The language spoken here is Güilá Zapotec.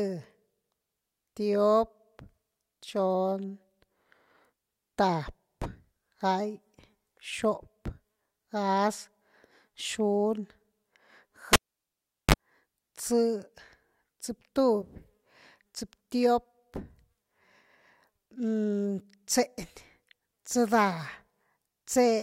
Th, tiop, chon, tap, ga’y, xop, gaz, xun, txë, tx-ptuby, tx-tiop, txe’ny, txdaa’, txeeny,